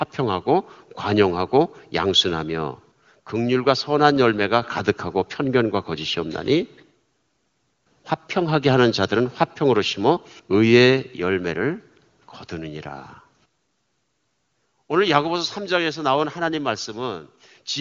화평하고 관용하고 양순하며 극률과 선한 열매가 가득하고 편견과 거짓이 없나니 화평하게 하는 자들은 화평으로 심어 의의 열매를 거두느니라. 오늘 야고보서 3장에서 나온 하나님 말씀은